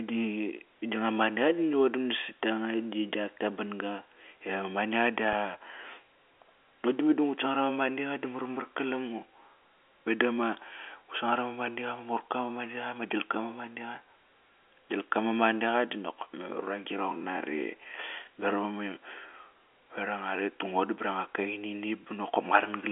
glanga maniqa da ngi vodam giaka gia ban-ga. ngo da mada ngut sangar ama maniqa da marmar kalam ngo. Meda ngut sangar ama maniqa ma morka, maniqa ma galka maniqa. Gilka ma maniqa dinokop memar vava girong nare. memar iva nguaret ba ngu vodam bra nga kainini bonokop ngua ran gal